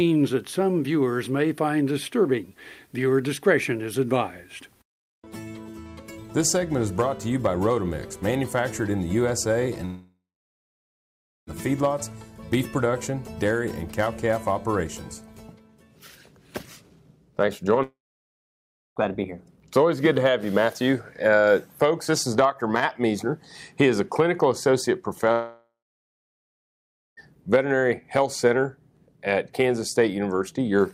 scenes that some viewers may find disturbing. Viewer discretion is advised. This segment is brought to you by Rotomix, manufactured in the USA and the feedlots, beef production, dairy, and cow-calf operations. Thanks for joining Glad to be here. It's always good to have you, Matthew. Uh, folks, this is Dr. Matt Miesner. He is a clinical associate professor veterinary health center at Kansas State University. You're